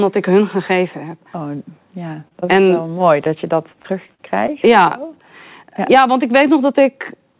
dat ik hun gegeven heb. Oh, ja, dat is en, wel mooi dat je dat terugkrijgt. Ja, ja. ja. want ik weet nog dat ik...